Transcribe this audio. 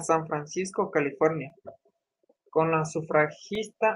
San Francisco, California, con la sufragista